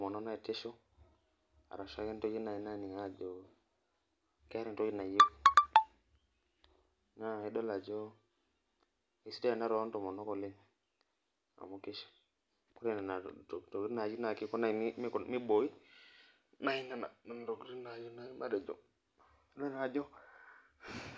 ntomonok naitisho arasua ntoyie naji nanik ake ajo keeta entoki nayieuni, naa idol ajo esidai ena toondomonok amu ore nena tokiting naayieu naa kiko naaji meibooi naaji nena tokiting naaji nayieuni matejo,